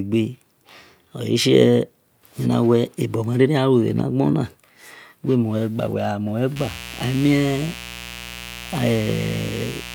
bhegbe o e shie ebomhan riri gha lu bha ghon omuegbawelwel gjamue gba amie